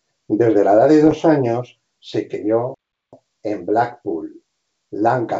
Desde la edad de dos años, se crio en Blackpool, Lancashire,